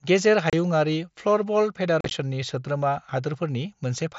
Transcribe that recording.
गेजेर हायुंआरि फ्ल'रबल फेडारेशननि सोद्रोमा हादोरफोरनि मोनसे